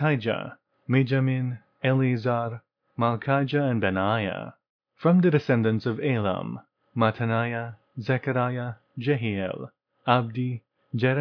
Malkijah, Mijamin, Eleazar, Malkijah, and Benaiah. From the descendants of Elam, Mattaniah, Zechariah, Jehiel, Abdi,